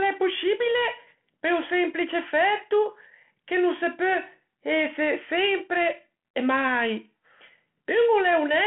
l'é poscibile, pe-o semlpice fæto che no se peu ëse "sempre" e "mai"; un o l'é